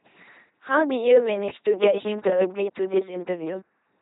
how did you manage to get him to agree to this interview